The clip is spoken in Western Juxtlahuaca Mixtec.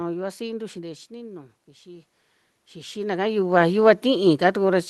yuvasintu xintee chi ninu kixi, xixina'ka yuva, yuva ti'íka tuku ra